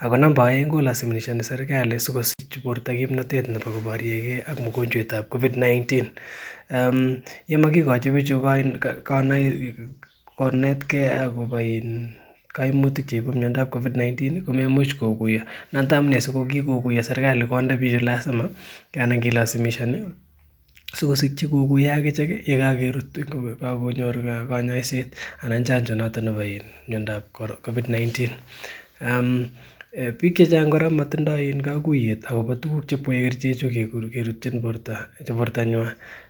ako namba oeng kolazimishani sikosich borto kimnatet nebo koboriekei ak mokonjwetab covid-19 ye makikochi pichu konetkei akobo kaimutik cheibu miondoab covid-19 komeimuch kokuyo noto amune sikokikokuyo serikali konde piik lazima ana kilazimishani sikosikchi kokuyo akichek yekakerut kokakonyor kanyaishet anan chanjo noto bo miondoab covid-19 piik chechang kora komatindoi kakuiyet akobo tukuk cheipwech kerchechu kerutchin borto nyuai